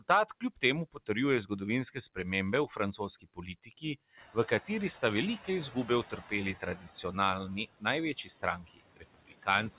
Rezultat kljub temu potrjuje zgodovinske spremembe v francoski politiki, v kateri sta velike izgube utrpeli tradicionalni največji stranki, Republikanci